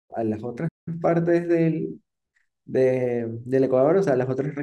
a las otras partes del, de, del Ecuador, o sea, las otras